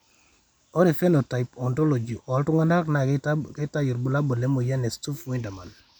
Ore Phenotype Ontology ooltung'anak naa keitayu irbulabol le moyian e Stuve Wiedemann.